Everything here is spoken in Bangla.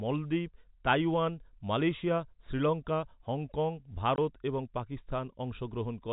মলদ্বীপ, Taiwan, Malaysia, Sri Lanka, Hong Kong, Bharat এবং পাকিস্তান অংশগ্রহণ